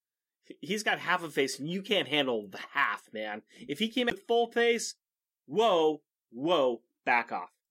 He's got half a face, and you can't handle the half, man. If he came with full face, whoa, whoa, back off.